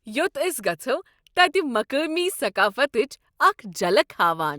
یوٚت ٲسۍ گژھو تتہ مقٲمی ثقافتٕچ اکھ جھلک ہاوان۔